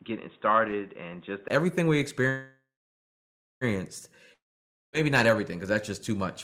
getting started, and just everything we experienced. maybe not everything because that's just too much